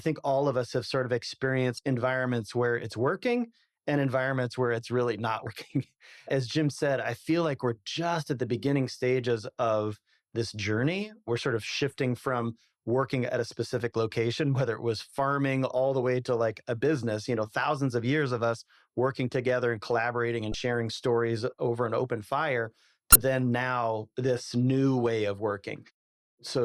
think all of us have sort of experienced environments where it's working and environments where it's really not working. As Jim said, I feel like we're just at the beginning stages of this journey. We're sort of shifting from working at a specific location, whether it was farming all the way to like a business, you know, thousands of years of us working together and collaborating and sharing stories over an open fire to then now this new way of working. So